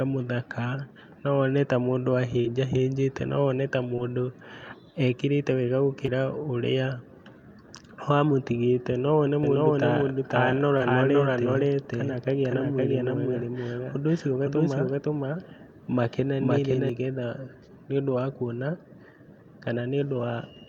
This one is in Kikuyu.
mũthaka, nowone ta mũndũ ahĩnjahĩnjĩte, nowone ta mũndũ ekĩrĩte wega gũkĩra ũrĩa wamũtigĩte, nowone mũndũ ta anoranorete kana akagĩa na mwĩrĩ mwega, ũndũ ũcio ũgatũma makenanĩre nĩgetha, nĩũndũ wa kũona kana nĩũndũ wa